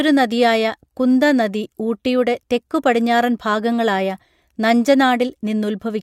നദിയായ കുന്ദ നദി ഊട്ടിയുടെ തെക്കു പടിഞ്ഞാറൻ ഭാഗങ്ങളായ നഞ്ചനാടിൽ നിന്നുത്ഭവിക്കുന്നു